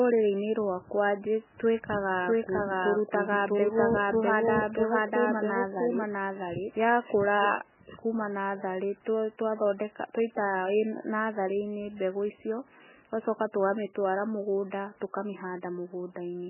rũrĩrĩ-inĩ rwakwa, njĩ twĩkaga kuma, tũrutaga mbegũ, tũhandaga mbegũ kuma natharĩ, yakũra kuma natharĩ, twathondeka, twaita natharĩ-inĩ mbegũ icio, tũgacoka tũkamĩtwara mũgũnda, tũkamĩhanda mũgũnda-inĩ.